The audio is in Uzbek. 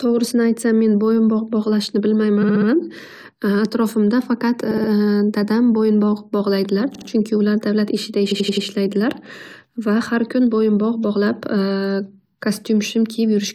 To'g'risini aytsam men bo'yinbog' boylashni bilmayman. Atrofimda faqat dadam bo'yinbog' bog'laydilar. Chunki ular davlat ishida ishlaydilar va har kun bo'yinbog' boylab kastum shim kiyib yurishga